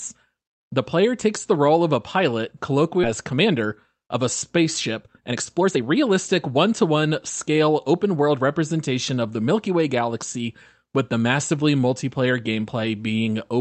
The player takes the role of a pilot, colloquially as commander, of a spaceship and explores a realistic one to one scale open world representation of the Milky Way galaxy, with the massively multiplayer gameplay being